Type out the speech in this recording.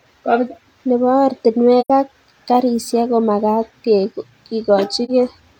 Nebo oratinwek ak garisiek komagat kekoch